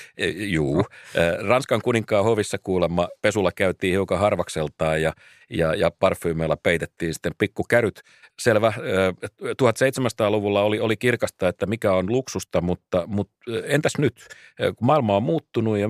juu, äh, Ranskan kuninkaan hovissa kuulemma pesulla käytiin hiukan harvakseltaan ja, ja, ja parfyymeilla peitettiin sitten pikkukäryt. Selvä, äh, 1700-luvulla oli, oli kirkasta, että mikä on luksusta, mutta, mutta entäs nyt? Maailma on muuttunut ja